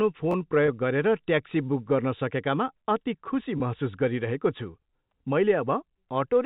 Phone प्रयोग गरेर taxi book गर्न सकेकामा अति खुसी महसुस गरिरहेको छु। मैले अब अटो